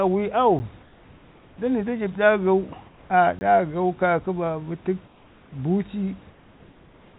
awi au, dani da jib ɗaagau, aa ɗaagau kadkə baabu tək buuci